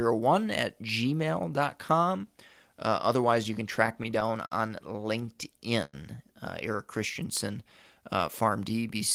at gmail.com. Uh, otherwise, you can track me down on LinkedIn, uh, Eric Christensen, uh, PharmD,